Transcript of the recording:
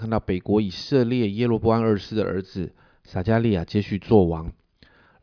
看到北国以色列耶罗波安二世的儿子撒加利亚接续做王，